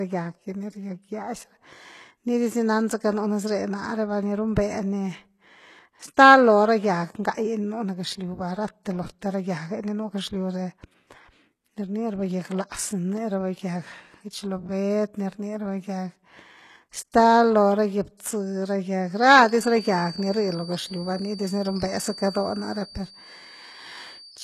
yaj nera yaj gyaxi ni diz ni nanzaca nu nes ree nare va, ni rumbea ni stal lo ra yaj ngai’ nu lo gazhliu ralote ra yaje ni nu gashliure ni rnirava yaj laz ni rniraba yaj gchi loved ni rnidaba yaj stal lo ra yaj btz ra yaj radis ra yaj ni ri lo gazhliu va ni diz ni rumbea saka do nare per